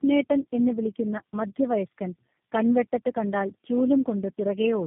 കൃഷ്ണേട്ടൻ എന്ന് വിളിക്കുന്ന മധ്യവയസ്കൻ കൺവെട്ടത്ത് കണ്ടാൽ ചൂലും കൊണ്ട് പിറകേ